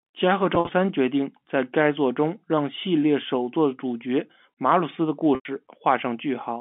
加贺昭三决定在该作中让系列首作主角马鲁斯的故事画上句号